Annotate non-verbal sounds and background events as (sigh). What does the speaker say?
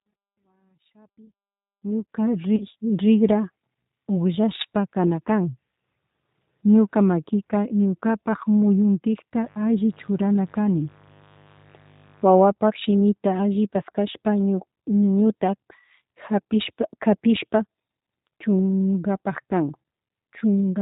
washapi, ñuka (hesitation) rigra ukllashpakanakan, ñuka makika ñukapak muyuntikta alli churana kani wawapak shimita alli paskashpa ñu ñuñuka (hesitation) kapishpa (hesitation) chunkana kan chunkana